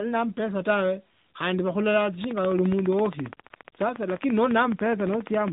nende ambesa tawe khandi bakulda shinga uli mundu ofyo sasa lakini noli na ambesa nodhiamo